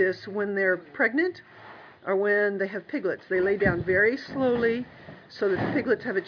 this when they're pregnant or when they have piglets. They lay down very slowly so that the piglets have a